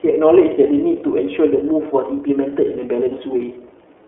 he acknowledged that the need to ensure the move was implemented in a balanced way